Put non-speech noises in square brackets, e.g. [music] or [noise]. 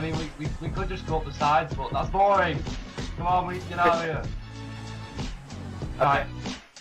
mean, we, we, we could just go up the sides, but that's boring. Come on, we need to get out of here. Alright, [laughs]